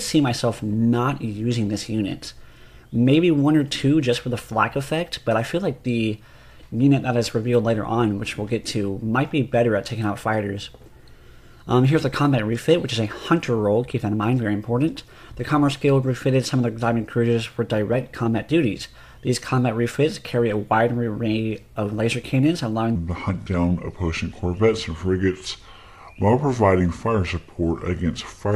see myself not using this unit. Maybe one or two just for the flak effect, but I feel like the unit that is revealed later on, which we'll get to, might be better at taking out fighters. Um, here's the combat refit, which is a hunter role. Keep that in mind, very important. The Commerce Guild refitted some of the Diamond Cruisers for direct combat duties. These combat refits carry a wide array of laser cannons, allowing them to hunt down opposing corvettes and frigates while providing fire support against fighter